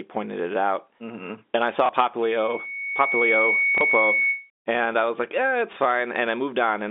pointed it out, mm-hmm. and I saw Popilio, Popilio, Popo, and I was like, eh, it's fine, and I moved on, and